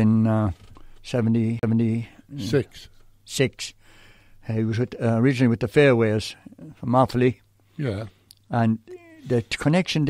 in uh, 76. Uh, six. Uh, he was with, uh, originally with the Fairways from Offaly. Yeah. And the connection